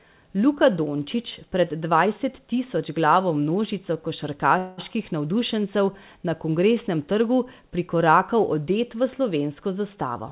Luka Dončić pred dvajset tisoč glavo množico košarkarskih navdušencev na Kongresnem trgu prikorakal odet v slovensko zastavo.